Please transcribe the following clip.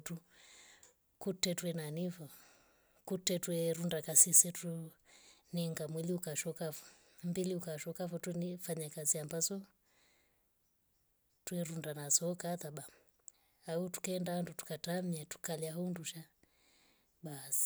kutwetwe nanivo kutwetwe runda kasisetrwo ninga mwili ukashuka vo ndili ukashuka vo tuni fanya ambazo tuerurunda na soka ataba au tukaenda handu tukatamya tukalya handu sha basi